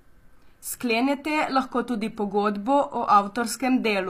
Sklenete lahko tudi pogodbo o avtorskem delu.